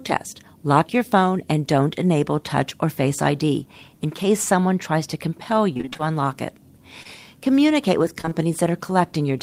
protest, lock your phone and don't enable touch or face ID in case someone tries to compel you to unlock it. Communicate with companies that are collecting your